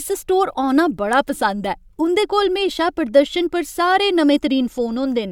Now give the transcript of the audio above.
इस स्टोर औना बड़ा पसंद ऐ। उं'दे कोल म्हेशा प्रदर्शन पर सारे नमेंतरीन फोन होंदे न।